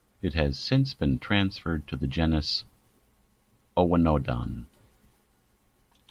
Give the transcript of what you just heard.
It has since been transferred to the genus "Owenodon".